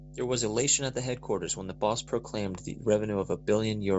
There was elation at the headquarters when the boss proclaimed the revenue of a billion